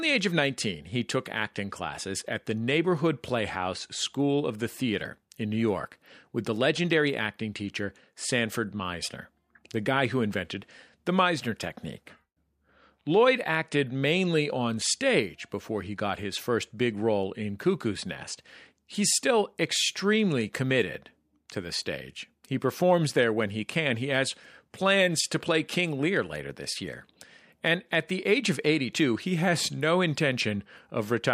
the age of 19, he took acting classes at the Neighborhood Playhouse School of the Theater in New York with the legendary acting teacher Sanford Meisner, the guy who invented the Meisner technique. Lloyd acted mainly on stage before he got his first big role in Cuckoo's Nest. He's still extremely committed to the stage. He performs there when he can. He has plans to play King Lear later this year. And at the age of 82, he has no intention of